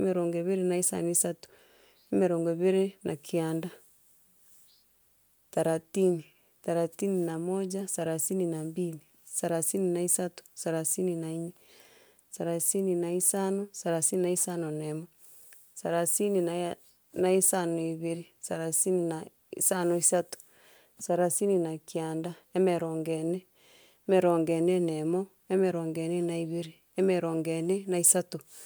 emerongo ebere na isano na isato emerongo ebere na kianda, tharathini thalathini na moja sarasini na mbili sarasini na isato sarasini na inye sarasaini na isano sarasini na isano na emo sarasini naya na isano ibere sarasini na isano isato sarasini na kianda emerongo ene emerongo ene na emo emerongo ene na ibere emerongo ene na isato